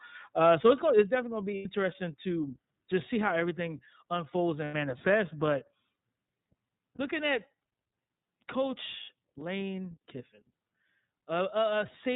Uh, so it's going it's definitely going to be interesting to just see how everything unfolds and manifests. But looking at Coach Lane Kiffin a, a, a Saban